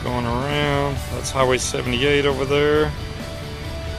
going around. That's Highway 78 over there.